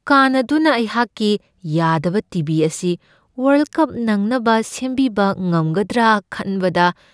ꯗꯨꯀꯥꯟ ꯑꯗꯨꯅ ꯑꯩꯍꯥꯛꯀꯤ ꯌꯥꯗꯕ ꯇꯤ.ꯚꯤ. ꯑꯁꯤ ꯋꯔ꯭ꯜꯗ ꯀꯞ ꯅꯪꯅꯕ ꯁꯦꯝꯕꯤꯕ ꯉꯝꯒꯗ꯭ꯔꯥ ꯈꯟꯕꯗ